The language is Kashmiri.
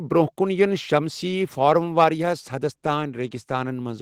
برۄنٛہہ کُن یِن شمسی فارم واریاہَس حدَس تانۍ ریگستانَن منٛز